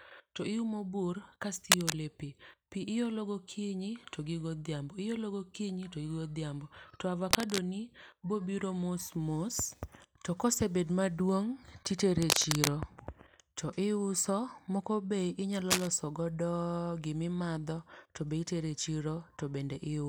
to iumo bur kastiole pi. Pi iolo gokinyi to gi godhiambo. Iolo gokinyi to gigodhiambo. To avocado ni bobiro mos mos. Tokosebed maduong' titere chiro. To iuso moko be inyalo loso godo gimimadho to be iterechiro to bende